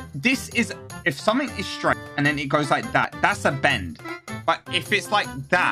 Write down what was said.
this is if something is straight and then it goes like that. That's a bend. But if it's like